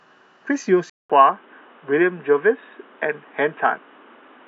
Chris Yeo Siew Hua William Jervois and Henn Tan